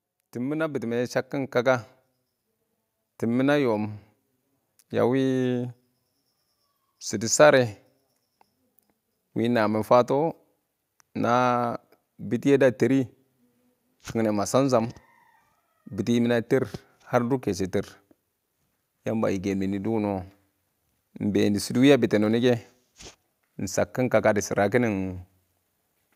Tɪm mɪn a bɪttɪmɪnɛ shakkɪn kaka, tɪm a yɔɔm a wɪ shɪdɔ sharɛ wɪ na mɪ fatɔ na bɪttɪ yɛ dɔ a tɛɛr rɪ kɪngnɛ ma sham-sham, bɪtɪ mɪnɛ a tɛɛr har dɪ kɛshɛ tɛɛr. Yamba a yikə yɪ mɪnɪ dɪ wʊnɪ, ɪng been dɪ shɪdɔ wɪ a bɪttɛ nɔnɪ kɛ ɪng shakkɪn kaka dɪ shɪrakɪn.